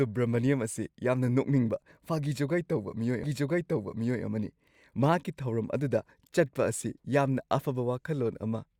ꯁꯨꯕ꯭ꯔꯃꯅꯤꯌꯝ ꯑꯁꯤ ꯌꯥꯝꯅ ꯅꯣꯛꯅꯤꯡꯕ ꯐꯥꯒꯤ-ꯖꯨꯒꯥꯏ ꯇꯧꯕ ꯃꯤꯑꯣꯏ ꯑꯃꯅꯤ꯫ ꯃꯍꯥꯛꯀꯤ ꯊꯧꯔꯝ ꯑꯗꯨꯗ ꯆꯠꯄ ꯑꯁꯤ ꯌꯥꯝꯅ ꯑꯐꯕ ꯋꯥꯈꯜꯂꯣꯟ ꯑꯃ